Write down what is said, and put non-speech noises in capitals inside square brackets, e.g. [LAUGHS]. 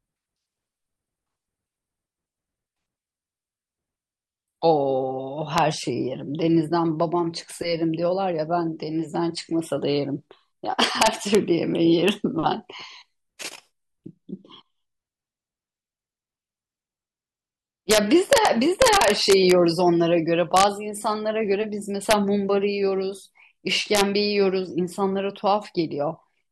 Oo, her şeyi yerim. Denizden babam çıksa yerim diyorlar ya ben denizden çıkmasa da yerim. Ya [LAUGHS] her türlü yemeği yerim ben. Ya biz de biz de her şeyi yiyoruz onlara göre. Bazı insanlara göre biz mesela mumbarı yiyoruz, işkembe yiyoruz. İnsanlara tuhaf geliyor.